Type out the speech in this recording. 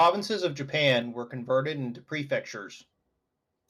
provinces of Japan were converted into prefectures.